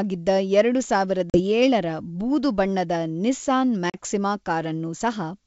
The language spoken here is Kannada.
ಎರಡು ಸಾವಿರದ ಏಳರ ಬೂದು ಬಣ್ಣದ ನಿಸ್ಸಾನ್ ಮ್ಯಾಕ್ಸಿಮಾ ಕಾರನ್ನು ಸಹ